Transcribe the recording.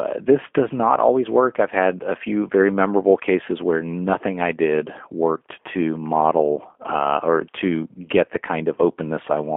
uh, this does not always work. I've had a few very memorable cases where nothing I did worked to model uh, or to get the kind of openness I